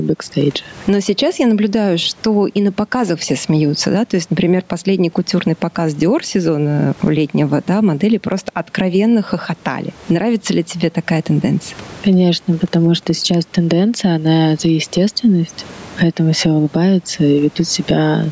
бэкстейдже. Но сейчас я наблюдаю, что и на показах все смеются, да, то есть, например, последний кутюрный показ Dior сезона летнего, да, модели просто откровенно хохотали. Нравится ли тебе такая тенденция? Конечно, потому что сейчас тенденция, она за естественность, поэтому все улыбаются и ведут себя